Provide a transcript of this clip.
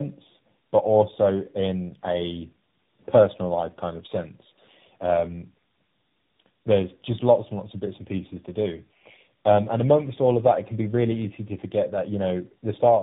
sense, but also in a personal life kind of sense. Um, there's just lots and lots of bits and pieces to do. Um, and amongst all of that, it can be really easy to forget that, you know, the start